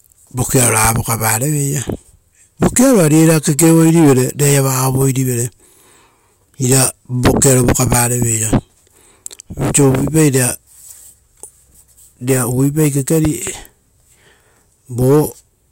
vokiaro vokapare veira, vokiaro ari era keke ovoi rivere, rera iva aoo ovoi rivere, ira vokiaro voka pare veira. Viapau oiso uvuipai rera, rera kekeri kekeri vo